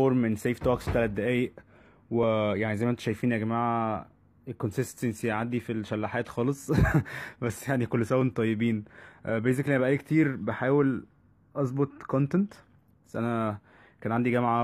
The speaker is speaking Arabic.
4 من سيف توكس 3 دقايق ويعني زي ما انتم شايفين يا جماعه الكونسيستنسي عندي في الشلاحات خالص بس يعني كل سنه وانتم طيبين بيزيكلي آه، بقالي كتير بحاول اظبط كونتنت بس انا كان عندي جامعه